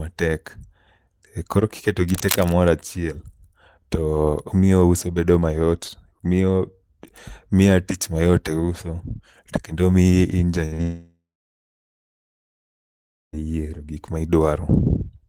matek. Koro kiketo gite kamoro achiel t omio uso bedo mayot, miya tich mayot e uso o kendo miyi in janyiewo eyiero gik ma idwaro